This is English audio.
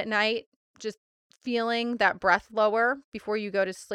at night, just feeling that breath lower before you go to sleep.